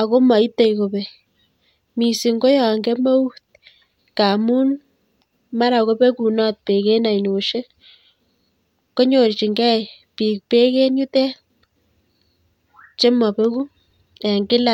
Ako maitei akobek. Mising ko yon kemeut ngamun mara kobekunot bek en ainodiek. Konyorjingei bik bek en yutet che mabeku eng Kila